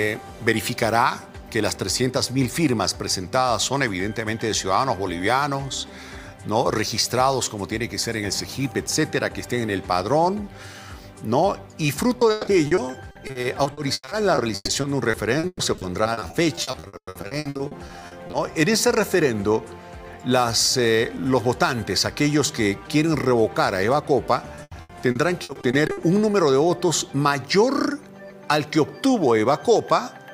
verificará que las 300.000 firmas presentadas son evidentemente de ciudadanos bolivianos, ¿no? registrados como tiene que ser en el CEGIP, etcétera, que estén en el padrón, ¿no? y fruto de aquello eh, autorizará la realización de un referendo, se pondrá la fecha para el referendo. ¿no? En ese referendo eh, los votantes, aquellos que quieren revocar a Eva Copa, tendrán que obtener un número de votos mayor al que obtuvo Eva Copa